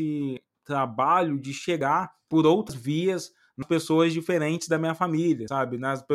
esse trabalho de chegar por outras vias nas pessoas diferentes da minha família, sabe? Nas